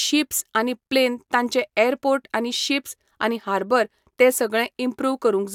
ships आनी plane ताचे airport आनी शिप्स आनी हार्बर तें सगळें इम्प्रूव करूंक